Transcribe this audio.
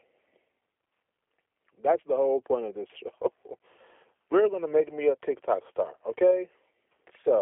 That's the whole point of this show. we're going to make me a TikTok star, okay? So,